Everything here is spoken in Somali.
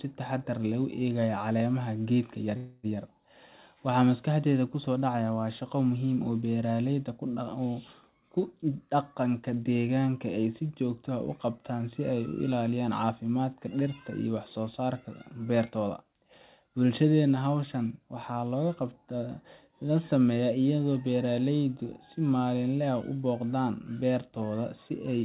si taxaddar leh u eegaya caleemaha geed yar, waxa maskaxdayda ku soo dhacaya shaqo muhiim ah oo beeraleyda ku dhaqanka deegaanka ay si joogto ah u qabtaan si ay u ilaaliyaan caafimaadka dhirta iyo wax-soo-saarka beertooda. Bulshadeena, hawshan waxaa lagu qabta sameeyaa iyadoo beeraleydu si maalinle ah u booqdaan beertooda si ay